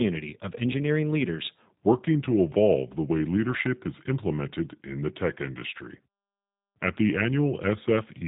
community of engineering leaders working to evolve the way leadership is implemented in the tech industry. At the annual SFELC